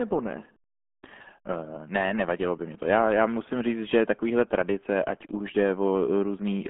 nebo ne? Eh, ne, nevadilo by mě to. Já, já musím říct, že takovýhle tradice, ať už jde o různé